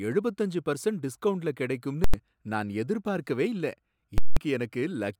எழுபத்தி அஞ்சு பர்சண்ட் டிஸ்கௌண்ட்ல கிடைக்கும்னு நான் எதிர்பார்க்கவே இல்ல, இன்னிக்கு எனக்கு